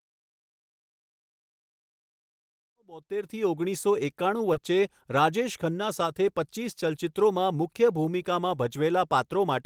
'શોલે'માં જેલરની ભૂમિકા અને ઓગણીસસો બોત્તેરથી ઓગણીસો એક્કાણું વચ્ચે રાજેશ ખન્ના સાથે પચ્ચીસ ચલચિત્રોમાં મુખ્ય ભૂમિકામાં ભજવેલા પાત્રો માટે